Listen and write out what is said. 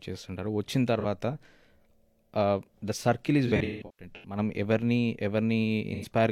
చేస్తుంటారు వచ్చిన తర్వాత the circle is very important మనం ఎవరిని ఎవరిని ఇన్స్పైర్గా